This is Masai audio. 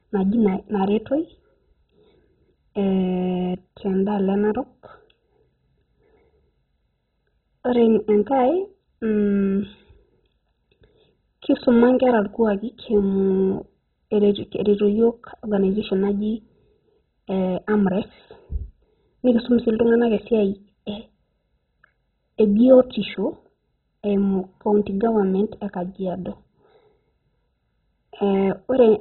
naji naretoi, teda alo e narok, ore enkae, kisuma nkera irkuaaki kiimu, eretito iyiook organization naji amref nikisum sii iltunganak esiai ebioitisho eimu county government e kajiado.